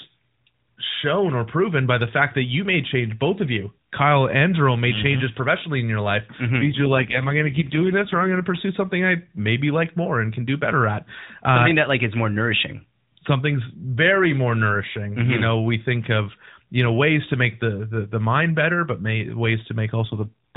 shown or proven by the fact that you made change, both of you, Kyle Andro may mm-hmm. changes professionally in your life mm-hmm. because you're like, am I going to keep doing this or am I going to pursue something I maybe like more and can do better at? Uh, something that like is more nourishing. Something's very more nourishing. Mm-hmm. You know, we think of you know ways to make the the, the mind better, but may, ways to make also the